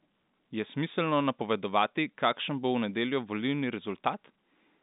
Je smiselno napovedovati, kakšen bo v nedeljo volilni rezultat?